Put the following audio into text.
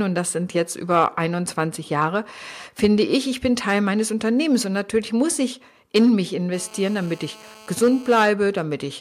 und das sind jetzt über 21 Jahre, finde ich, ich bin Teil meines Unternehmens und natürlich muss ich in mich investieren, damit ich gesund bleibe, damit ich